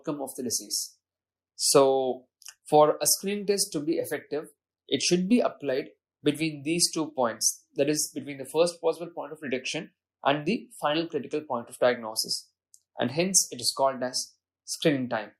outcome of the disease. So, for a screening test to be effective, it should be applied between these two points that is between the first possible point of detection and the final critical point of diagnosis and hence it is called as screening time